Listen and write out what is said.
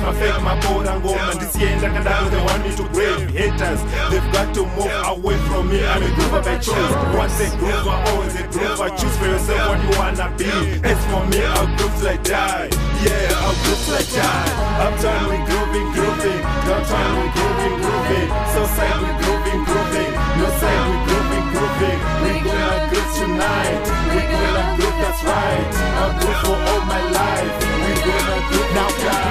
mabora ngoma ndisienda kandaro they want me to grave haters they've got to move away from me i'm a groover by choice once a groover always oh, a groover choose for yourself what you wanna be it's for me i'll groove till i die yeah i'll groove till i die uptown we grooving grooving downtown we grooving grooving southside we grooving grooving northside we grooving grooving we gonna groove tonight we gonna groove that's right i'll groove for all my life we gonna groove now guys